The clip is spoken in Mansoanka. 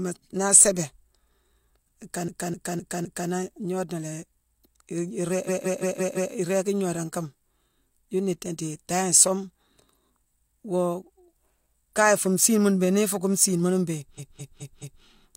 idiini-mat-naa aséébé, ikane an gnoode léé i-i-irééki-gnoodane kame, yuuna taa ndééye: itangni isuume, woo kaye fuu nsiine mune mbéé. Nii ifuuku nsiine mune mbéé,